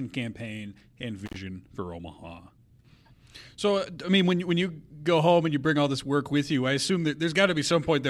campaign and vision for Omaha. So, uh, I mean, when you, when you go home and you bring all this work with you, I assume that there's got to be some point though